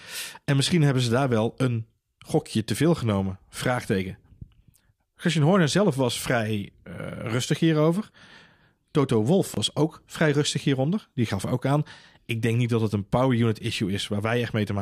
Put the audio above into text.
En misschien hebben ze daar wel een gokje te veel genomen. Vraagteken. Christian Horner zelf was vrij eh, rustig hierover. Toto Wolf was ook vrij rustig hieronder. Die gaf ook aan. Ik denk niet dat het een power unit issue is. Waar wij echt mee te